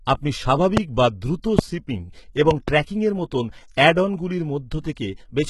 আপনি স্বাভাবিক বা দ্রুত শিপিং এবং ট্র্যাকিংয়ের মতো অ্যাড অনগুলির মধ্যে থেকে বেছে